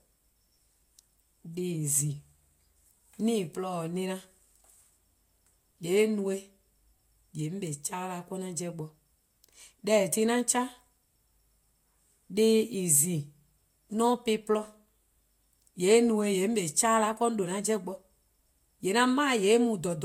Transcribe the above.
deh+ :en zi-a :mor 'on ta-ih :porlor ken-dih na-dih, :yee eh no :yee' 'on 'kpa kehleh 'da 'weh 'de 'an 'jeh bo. Deh :eh :korn-a dhih 'de 'an kehleh-a, deh+ :en zi-a' :mor 'on po-ih' :porluh, :yee'eh no :yee 'on kpa 'o keh leh 'da 'weh 'do-a 'jeh bo, :yee' 'an mind en mu :dha